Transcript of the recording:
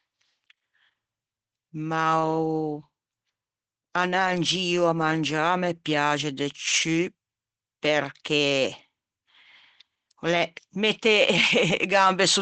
Ma anâ in gio à mangiâ me piaxe de ciù perché o l'é mette e gambe